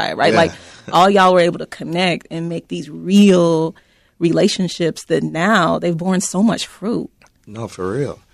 right? Yeah. Like all y'all were able to connect and make these real relationships that now they've borne so much fruit. No, for real.